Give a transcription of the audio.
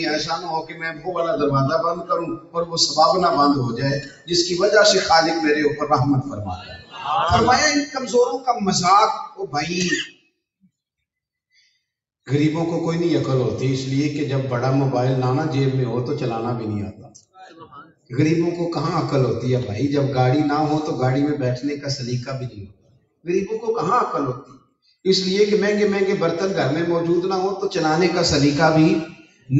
ऐसा ना हो कि मैं वो वाला दरवाज़ा बंद करूं और वो सबाब ना बंद हो जाए जिसकी वजह से खालिक मेरे ऊपर रहमत फरमाता है फरमाया इन कमज़ोरों का मजाक ओ भाई गरीबों को कोई नहीं अकल होती इसलिए कि जब बड़ा मोबाइल लाना जेब में हो तो चलाना भी नहीं आता गरीबों को कहाँ अकल होती है भाई जब गाड़ी ना हो तो गाड़ी में बैठने का सलीका भी नहीं होता गरीबों को कहाँ अकल होती इसलिए कि महंगे महंगे बर्तन घर में मौजूद ना हो तो चलाने का सलीका भी